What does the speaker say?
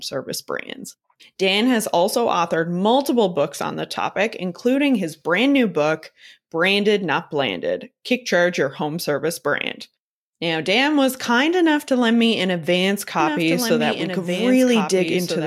service brands. Dan has also authored multiple books on the topic, including his brand new book, Branded Not Blanded Kick Your Home Service Brand. Now, Dan was kind enough to lend me an advance copy so that we could really dig into the